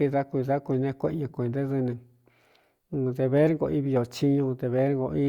kidá kui dá kuine kueꞌe ña kuenta é dɨnɨ de verngo ívi ōtsiñu de verngo í